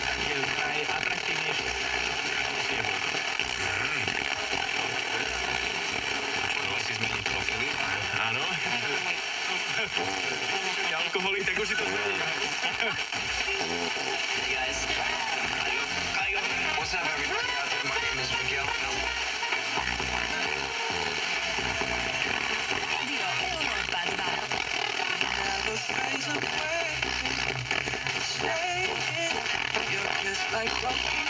alkoholik, tak už si to Hey guys. What's up everybody out there? My